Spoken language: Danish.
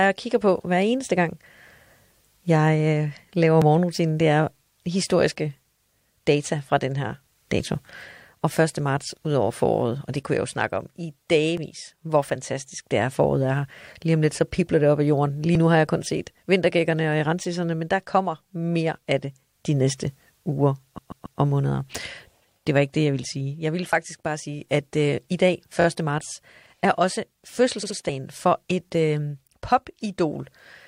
jeg kigger på hver eneste gang, jeg øh, laver morgenrutinen, det er historiske data fra den her dato. Og 1. marts ud over foråret, og det kunne jeg jo snakke om i dagvis, hvor fantastisk det er, foråret er her. Lige om lidt, så pipler det op af jorden. Lige nu har jeg kun set vintergækkerne og erantiserne, men der kommer mere af det de næste uger og måneder. Det var ikke det, jeg ville sige. Jeg ville faktisk bare sige, at øh, i dag, 1. marts, er også fødselsdagen for et øh, popidol.